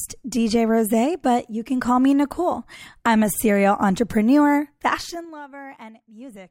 DJ Rose, but you can call me Nicole. I'm a serial entrepreneur, fashion lover, and music